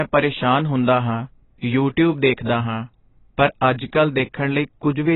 ਪਰੇਸ਼ਾਨ ਹੁੰਦਾ ਹਾਂ, ਯੂਟਿਊਬ ਦੇਖਦਾ ਹਾਂ ਪਰ ਅੱਜਕੱਲ੍ਹ ਦੇਖਣ ਲਈ ਕੁੱਝ ਵੀ